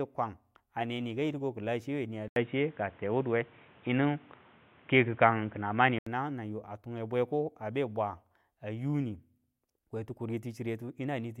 Kwang ane nu ka yidu ko kilachiyewe, niya lachiye ka te wuduwe, yinu keku kang kina mani minangu nanye time bweko a be bwa a yuni we tikuritu chiretu, yinu a nini